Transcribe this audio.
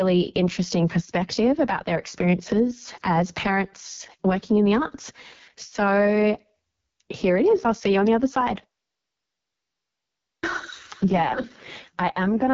interesting perspective about their experiences as parents working in the arts. So here it is. I'll see you on the other side. Yeah. I am going